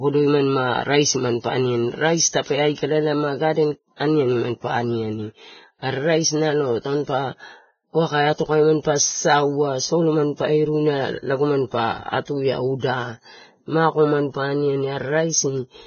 podoimani ma raisi manpa aniani, raisi tape aikala ma elae gaden aniani manpa aniani. Are raisi naio tamaniua pa atokaia manpa sasaua, solo manpa iruina lago manpa atua ia udai. Mako manpa aniani, are raisi